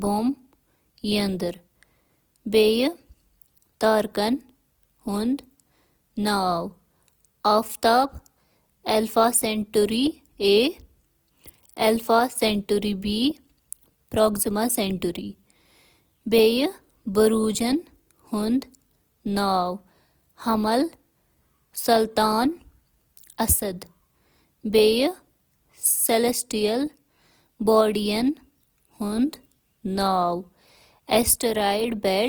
چِھ ٲٹھ سیارٕ۔ آفتاب کہِ ترتیبس منز چِھ تیم ژور زمینی سیارہمرکری، زہرہ، زمین تہٕ مریخ, زٕ گیس دیو ,مشتری تہٕ زحل ۔ تہٕ زٕ آئس جنات ,یورینس